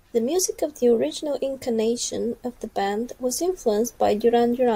The music of the original incarnation of the band was influenced by Duran